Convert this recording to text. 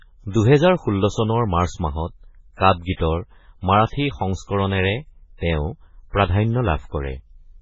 ২০১৬ চনৰ মাৰ্চ মাহত "কাপ গীত"ৰ মাৰাঠী সংস্কৰণেৰে তেওঁ প্ৰাধান্য লাভ কৰে।